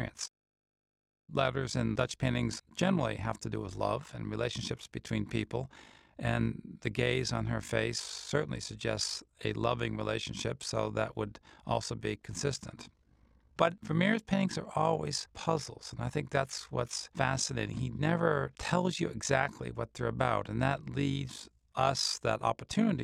Letters and Dutch paintings generally have to do with love and relationships between people, and the gaze on her face certainly suggests a loving relationship, so that would also be consistent. But Vermeer's paintings are always puzzles, and I think that's what's fascinating. He never tells you exactly what they're about, and that leaves us that opportunity